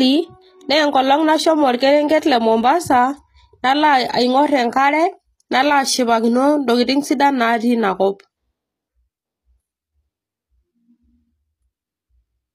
naa enkolong nashomo orkerenket le mombasa, nalo aing'or enkare, nalo ashipakino, intokitin sidan natii ina kop.